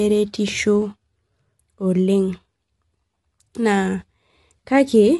keretisho oleng kake